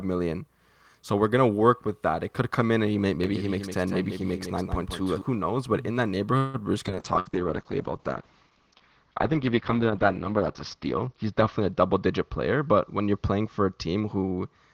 million. So we're gonna work with that. It could come in and he may, maybe he makes ten, maybe he makes nine point two, like who knows? But in that neighborhood, we're just gonna talk theoretically about that. I think if he comes in at that number, that's a steal. He's definitely a double digit player, but when you're playing for a team who,